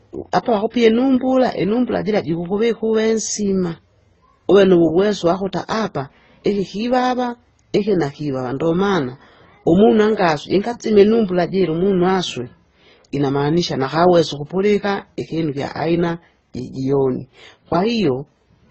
Apo ahupye numbula, enumbula jila jihuhuve- huve nsima, uwe nuwuweso wahuta apa, ihi hivava, ihi na hivava ndo mana, umunu angaswi ingatsimi numbula jiri munu aswe, inamanisha na hawesu kupuliha, ihinu hya aina, jejoni. Kwahiyo